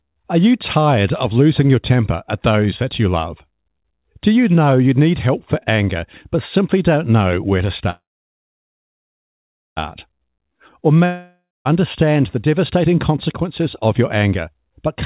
Are you tired of losing your temper at those that you love? Do you know you need help for anger but simply don't know where to start? Or maybe understand the devastating consequences of your anger but